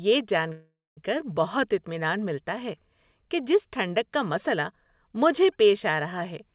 یہ جان کر بہت اطمینان ملتا ہے کہ جس ٹھنڈک کا مسئلہ مجھے پیش آ رہا ہے،